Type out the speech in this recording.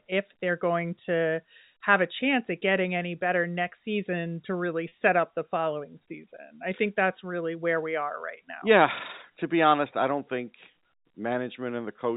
if they're going to have a chance at getting any better next season to really set up the following season. I think that's really where we are right now. Yeah. To be honest, I don't think management and the coach